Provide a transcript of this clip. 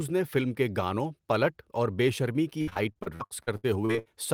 نے فلم کے گانوں، پلٹ اور بے شرمی کی ہائٹ پر رقص کرتے ہوئے